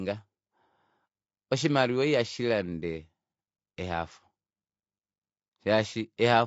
oshimaliwa ihashilande ehafo shaashi